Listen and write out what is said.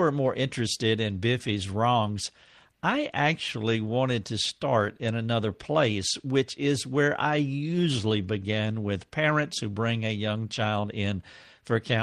more interested in Biffy's wrongs, I actually wanted to start in another place, which is where I usually begin with parents who bring a young child in for